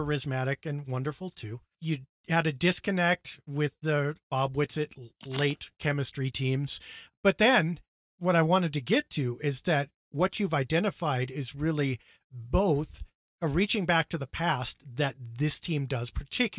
charismatic and wonderful too. You had a disconnect with the Bob Whitsitt late chemistry teams. But then what I wanted to get to is that what you've identified is really both of reaching back to the past that this team does, particularly